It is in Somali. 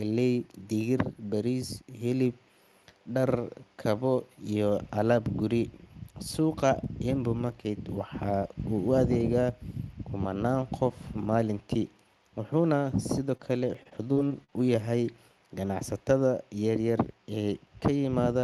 galley, digir, bariis, hilib, dhar, kabo iyo alaab guri. Suuqa Embu market waxa uu u adeegaa kumannaan qof maalintii, wuxuuna sidoo kale xuddun u yahay ganacsatada yaryar ee ka yimaada